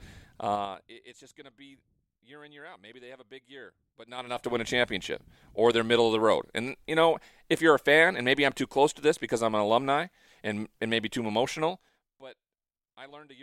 uh, it, it's just going to be year in year out. Maybe they have a big year, but not enough to win a championship, or they're middle of the road. And you know, if you're a fan, and maybe I'm too close to this because I'm an alumni, and and maybe too emotional, but I learned a